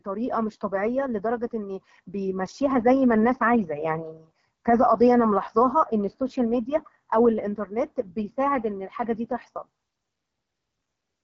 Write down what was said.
بطريقة مش طبيعية لدرجة ان بيمشيها زي ما الناس عايزة يعني كذا قضية انا ملاحظاها ان السوشيال ميديا او الانترنت بيساعد ان الحاجة دي تحصل